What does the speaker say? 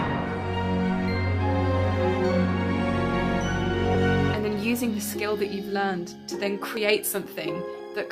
And then using the skill that you've learned to then create something that